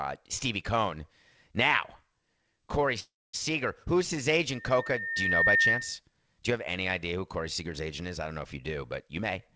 Stevie Cohn. Now, Corey Seager, who's his agent, Coca? Do you know by chance? Do you have any idea who Corey Seager's agent is? I don't know if you do, but you may.